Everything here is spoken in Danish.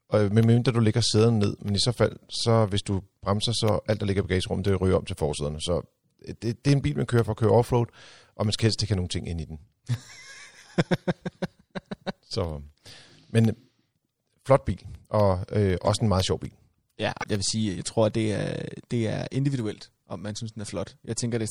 Og og øh, medmindre du lægger sæderne ned, men i så fald, så hvis du bremser, så alt, der ligger i bagagerummet, det ryger om til forsæderne. Så øh, det, det er en bil, man kører for at køre offroad, og man skal helst ikke have nogen ting ind i den. så, øh, men flot bil, og øh, også en meget sjov bil. Ja, jeg vil sige, jeg tror, det er, det er individuelt om man synes, den er flot. Jeg tænker, det er